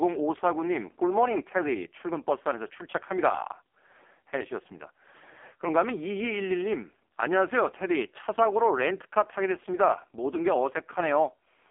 K81190549님, 꿀모닝 테디, 출근 버스 안에서 출첵합니다. 해 주셨습니다. 그런가 하면 2211님, 안녕하세요, 테디. 차 사고로 렌트카 타게 됐습니다. 모든 게 어색하네요.